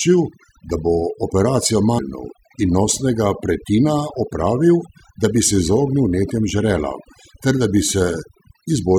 da bo operacijo mandeljnov in nosnega pretina opravil, da bi se izognil vnetjem žrela ter da bi se